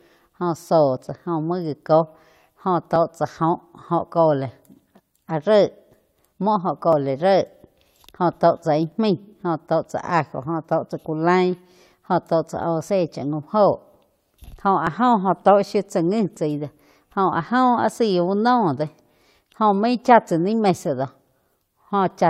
jo zó tsá oh muo gi kóh óh tó tsá óho, óho cole áh ré múo óh cole ré jóh tó tsá ih maí jó tó cha ajo, jó tó chá ku lain óh tó tsá óh zé cha gaum óho óh áh joh óh tó shiu tsá ngi chaí do jóh áh óh áh zaí uh noh do jó main chá tsá ni mesa doh. Jóh chá